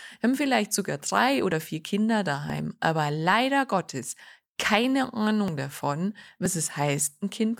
haben vielleicht sogar drei oder vier Kinder daheim, aber leider Gottes keine Ahnung davon, was es heißt, ein Kind